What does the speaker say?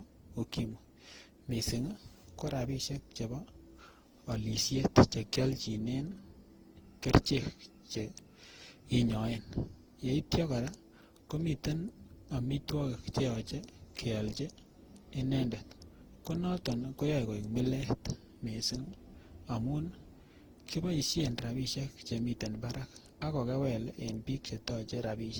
Ukimwi missingi ko rabishek chebo olishet chekiochinen kerichek che kinyoen yeityo nkoraa komiten omitwokik cheyoche keolchi inendet ko noton koyoe koik milet missing' amun kiboishen rabishek chemiten barak ak kolewel en bik chetoche rabishek